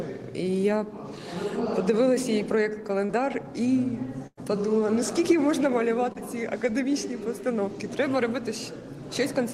І я подивилася її проєкт Календар і подумала: ну скільки можна малювати ці академічні постановки? Треба робити щось